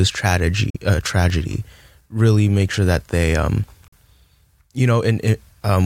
this tragedy, uh, tragedy, really make sure that they, um, you know, and, and um,